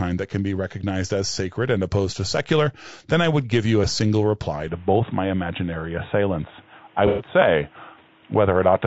kind that can be recognized as sacred and opposed to secular, then I would give you a single reply to both my imaginary assailants. I say, whether it ought to